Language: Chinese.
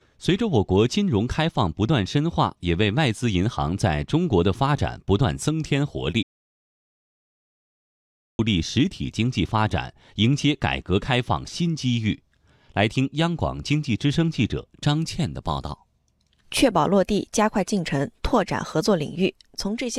随着我国金融开放不断深化，也为外资银行在中国的发展不断增添活力。力实体经济发展，迎接改革开放新机遇。来听央广经济之声记者张倩的报道：，确保落地，加快进程，拓展合作领域。从这些